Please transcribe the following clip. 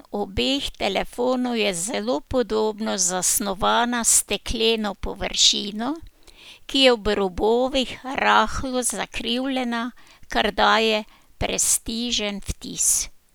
obeh telefonov je zelo podobno zasnovana s stekleno površino, ki je ob robovih rahlo zakrivljena, kar daje prestižen vtis.